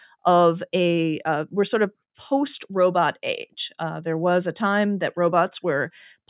of a uh, we're sort of post robot age. Uh, there was a time that robots were